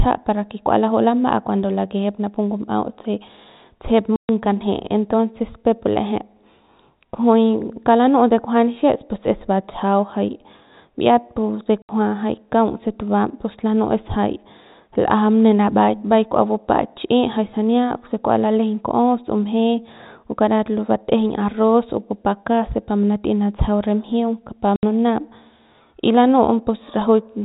tsajap para kua laju'u lama'a cuando lakejep napu ngum'au se tsejep mung kanje entonces peuk pu l'eje kujuy kauk lanu'u de kunja nixiets pus es batsajau jay bi'iat pu de kunja y kaung se tubam pus lanu'u es jay l'ajam ne naba'aik mbaik kua bupaik chi'i jay sania o kua lalejeiñ kuos o mje pa mununam y lanu'u pus rajuik